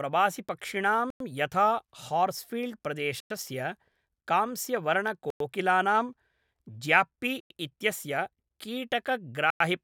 अनेकप्रवासिपक्षिणां यथा हार्स्फील्ड्प्रदेशस्य कांस्यवर्णकोकिलानां, ज्याप्पी इत्यस्य कीटकग्राहिपक्षिणां,